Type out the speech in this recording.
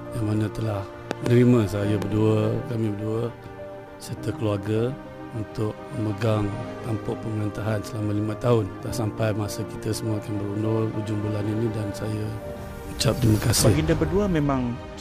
yang mana telah menerima saya berdua, kami berdua serta keluarga untuk memegang tampuk pemerintahan selama lima tahun. Tak sampai masa kita semua akan berundur ujung bulan ini dan saya ucap terima kasih. Baginda berdua memang